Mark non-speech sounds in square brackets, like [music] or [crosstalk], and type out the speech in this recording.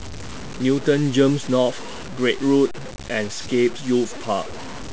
Newton Gems North Craig Road [noise] and Scape Youth Park